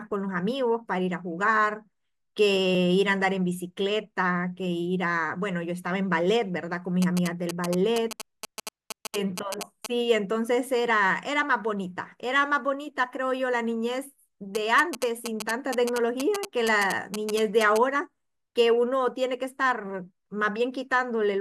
con los amigos para ir a jugar, que ir a andar en bicicleta, que ir a, bueno, yo estaba en ballet, ¿verdad? Con mis amigas del ballet. Entonces, sí, entonces era, era más bonita. Era más bonita, creo yo, la niñez de antes sin tanta tecnología que la niñez de ahora, que uno tiene que estar más bien quitándole